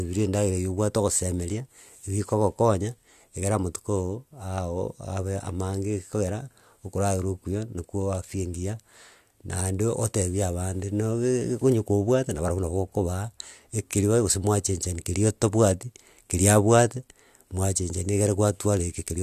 biria endagera eywo obwate ogosemeria, ebikogonya egera amatuko oo ago abe amange gekogera, okoragera okuya na kuwa efaya engiya naende otebia abande nayeee onye kobwate nabarabwo nabo okobaa ekeri bare gose mwachenchani keria otabwati keria abwate mwachenchani egere gwatwara eke kerio